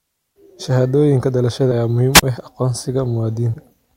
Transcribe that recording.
Shahaadooyinka dhalashada ayaa muhiim u ah aqoonsiga muwaadinka.